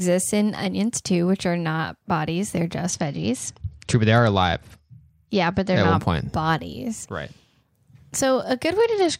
exists in onions too, which are not bodies; they're just veggies. True, but they are alive. Yeah, but they're At one not point. bodies. Right. So a good way to describe